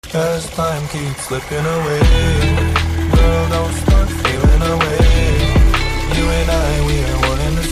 Cause time keeps slipping away Girl, don't start feeling away You and I, we are